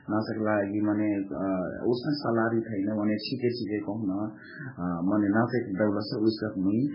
नाचके लागि मने ओसनक सलारी त हैन मने ठिके ठिके कहु न मने नाचके डउल लग्सइ । उहेसे कहके मुइ